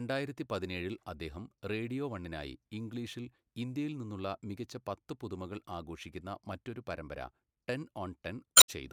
രണ്ടായിരത്തി പതിനേഴിൽ അദ്ദേഹം റേഡിയോ വണ്ണിനായി ഇംഗ്ലീഷിൽ ഇന്ത്യയിൽ നിന്നുള്ള മികച്ച പത്ത് പുതുമകൾ ആഘോഷിക്കുന്ന മറ്റൊരു പരമ്പര 'ടെൻ ഓൺ ടെൻ' ചെയ്തു.